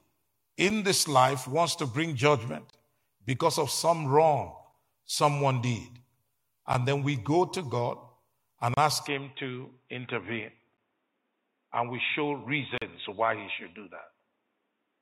in this life wants to bring judgment because of some wrong someone did. And then we go to God and ask Him to intervene and we show reasons why he should do that.